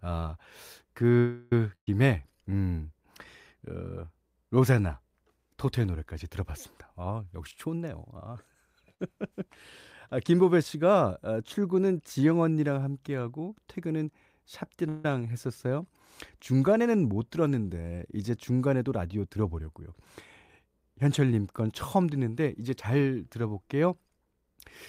아, 그 김에, 음, 어, 로세나, 토토의 노래까지 들어봤습니다. 아, 역시 좋네요. 아. 아, 김보배 씨가 아, 출근은 지영 언니랑 함께하고 퇴근은 샵디랑 했었어요. 중간에는 못 들었는데 이제 중간에도 라디오 들어보려고요. 현철님 건 처음 듣는데 이제 잘 들어볼게요.